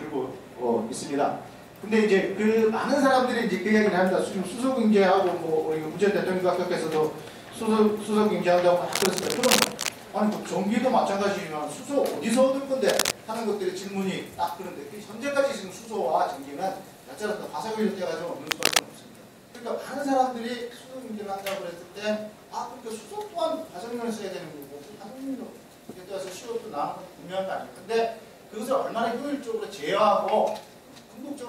들고 어, 있습니다. 근데 이제 그 많은 사람들이 이제 그 얘기를 합니다. 지금 수소 경제하고 뭐 우리 문재인 대통령 각각께서도 수소 수소 경제한다고 막 그랬습니다. 그러면 아니 그 뭐 전기도 마찬가지지만 수소 어디서 얻을 건데 하는 것들의 질문이 딱 그런데 현재까지 지금 수소와 전기는 야자라도 화석을 떼가지고 얻는 수밖에 없습니다. 그러니까 많은 사람들이 수소 문제를 한다고 그랬을 때 아 그러니까 수소 또한 화석연을 써야 되는 거고 화석연으로 그래서 c o 도 나오는 건 분명한 거 아니에요. 근데 그것을 얼마나 효율적으로 제어하고 궁극적으로